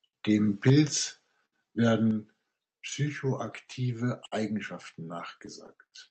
Dem Pilz werden psychoaktive Eigenschaften nachgesagt.